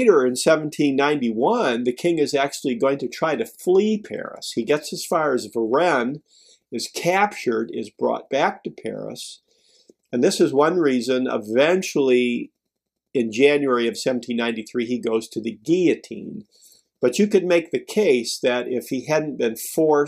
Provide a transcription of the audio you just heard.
later, in 1791, the king is actually going to try to flee Paris. He gets as far as Varennes, is captured, is brought back to Paris. And this is one reason eventually in January of 1793, he goes to the guillotine. But you could make the case that if he hadn't been forced